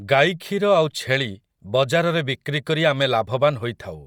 ଗାଈ କ୍ଷୀର ଆଉ ଛେଳି ବଜାରରେ ବିକ୍ରି କରି ଆମେ ଲାଭବାନ ହୋଇଥାଉ ।